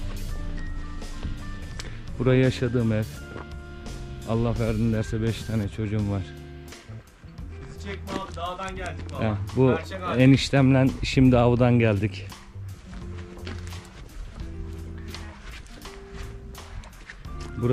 Burayı yaşadığım ev. Allah verdin derse 5 tane çocuğum var. Bizi çekme abi dağdan geldik baba. Ya, bu Gerçek eniştemle şimdi avdan geldik.